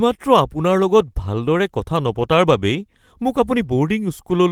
মাত্ৰ আপোনাৰ লগত ভালদৰে কথা নপতাৰ বাবেই মোক আপুনি বৰ্ডিং স্কুললৈ